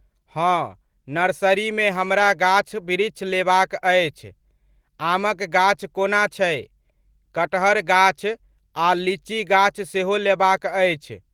हँ, नर्सरीमे हमरा गाछ वृक्ष लेबाक अछि, आमक गाछ कोना छै? कटहर गाछ आ लीची गाछ सेहो लेबाक अछि।